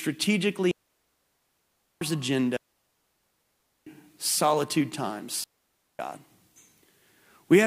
strategically, agenda, solitude times God. We have